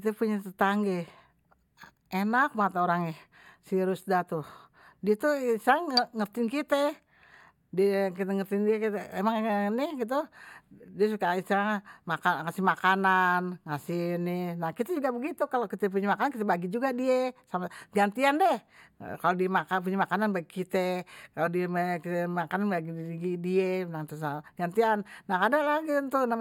Kite punya tetangge enak banget orangnye, si rusdah tu, die tuh sekarang ngertiin kite, kite ngertiin die. emang nih gitu, die suka istilahnye ngasih makanan, ngasih nih, nah kite juga begitu kalo kite punya makanan kite bagi juga die, gentian deh, kalo die punya makanan bagi kite, kalo makanan bagi die gentian, ada lagi tuh namenye